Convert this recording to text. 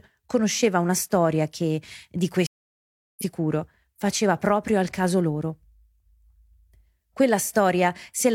conosceva una storia che, di questo sicuro, faceva proprio al caso loro. Quella storia se